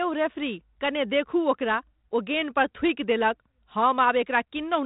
यौ रेफरी, कने देखू ओकरा, ओ गेन पर थूकि देलक। हम आब एकरा किन्नहु